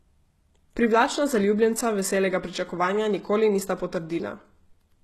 Privlačna zaljubljenca veselega pričakovanja nikoli nista potrdila.